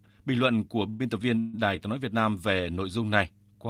Bình luận của biên tập viên Đài Tiếng nói Việt Nam về nội dung này qua